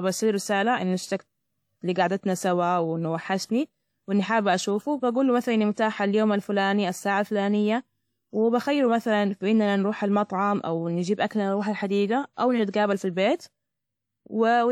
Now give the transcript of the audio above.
بصير رسالة إنه اشتجت لجعدتنا سوا، وإنه وحشني، وإني حابة أشوفه، فبجوله مثلا إني متاحة اليوم الفلاني، الساعة الفلانية، وبخيره مثل بإننا نروح المطعم أو نجيب أكلنا نروح الحديجة، أو نتجابل في البيت، وإذا